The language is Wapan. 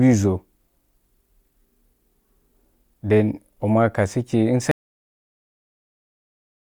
be zo. Then u ma sake,